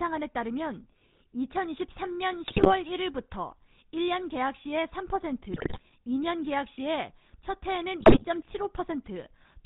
인상안에 따르면 2023년 10월 1일부터 1년 계약 시에 3%, 2년 계약 시에 첫 해에는 2.75%,